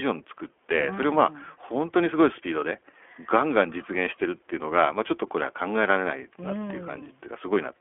ジョン作ってそれをまあ本当にすごいスピードでガンガン実現してるっていうのが、まあ、ちょっとこれは考えられないなっていう感じっていうかすごいなっ